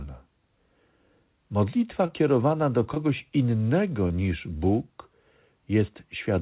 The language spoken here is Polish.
Modlitwa kierowana do kogoś innego niż Bóg jest